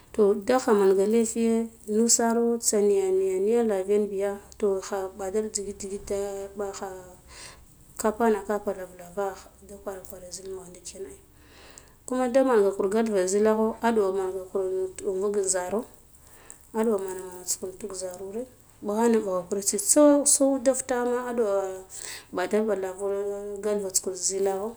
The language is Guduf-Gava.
To dagha manga lefiya nusaro tsa niya niya niya lavan biya toh kha bidal bidal zier ta zigite de balcha ka pana parna larda kla kwara zil mugha ndikina ai kuma da manga kur gata za zila kho aduwo mege kur invuk zaro adiwo minets kure intuk zirare bughara bughar kur tsitsa so isuk da fitima ɓa ɓetarɓi larure galva zi zilaho